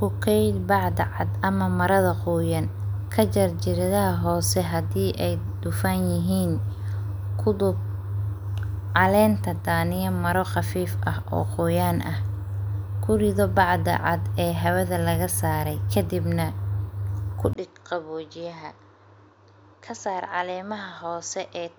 Ku keydi bacda cadd ama marada qoyan, ka jar jiridaha hoose hadii ay dhufan yihiin ,ku duub caleenta daaniya mara qafiif ah oo qoyaan ah ,ku rido bacda cadd ee hawada la saray ,kadibna ku dhig qawojiyaha , ka saar calemaha hoose ee